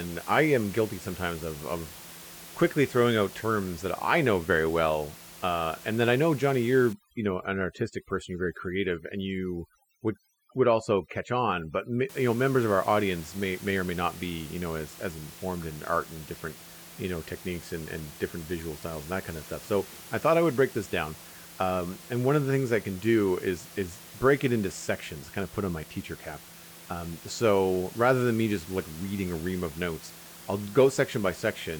I am guilty sometimes of of quickly throwing out terms that I know very well uh, and then I know Jonny, you're you know an artistic person, you're very creative, and you would would also catch on. But you know, members of our audience may may or may not be you know as as informed in art and different you know techniques and and different visual styles and that kind of stuff. So I thought I would break this down. Um, and one of the things I can do is is break it into sections, kind of put on my teacher cap. Um, so rather than me just like reading a ream of notes, I'll go section by section